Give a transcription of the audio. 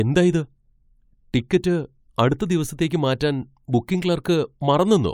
എന്താ ഇത്! ടിക്കറ്റ് അടുത്ത ദിവസത്തേക്ക് മാറ്റാൻ ബുക്കിംഗ് ക്ലർക്ക് മറന്നെന്നോ?